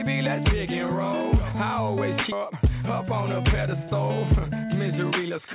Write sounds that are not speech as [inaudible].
baby. Let's pick and roll. I always keep up, up on a pedestal. [laughs] Misery loves